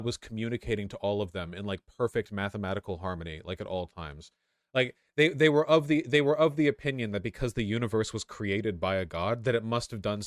was communicating to all of them in like perfect mathematical harmony, like at all times. Like they they were of the they were of the opinion that because the universe was created by a God, that it must have done